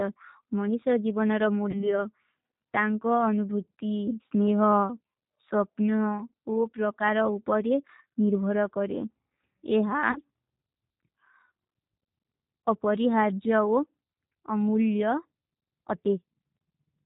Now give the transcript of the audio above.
ମନୀଶାରା ଜୀଵନାରା ମୁଲ୍ଯା ତାଂକା ଅନୁଭୂତି, ସ୍ନେହା, ସପ୍ନା ଓ ପ୍ରକାରା ଉପରେ ନିର୍ଭରା କରେଂ। ଏହାଁ ଅପରୀହାର୍ଜ୍ଯାଓ ଅମୁଲ୍ଯା ଅତେ।